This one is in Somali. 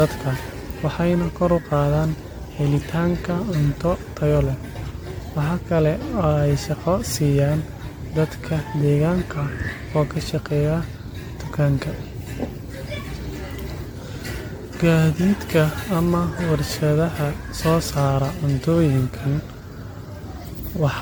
dadka, waxayna kor u qaadaan helitaanka cunto tayo leh. Waxa kale oo ay shaqo siiyaan dadka deegaanka oo ka shaqeeya dukaanka, gaadiidka, ama warshadaha soo saara cuntooyinkan.